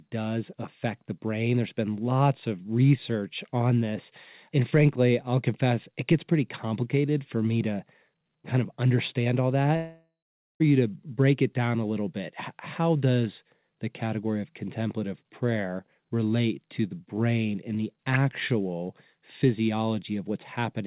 does affect the brain. There's been lots of research on this. And frankly, I'll confess, it gets pretty complicated for me to kind of understand all that. you to break it down a little bit. how does the category of contemplative prayer relate to the brain and the actual physiology of what's happening